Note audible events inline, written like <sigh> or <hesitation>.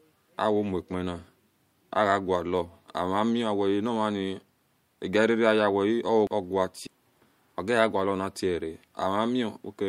awaupnka na avagula amimio awae animini <hesitation> oveuge ouata wogiyala nayetwa ra amami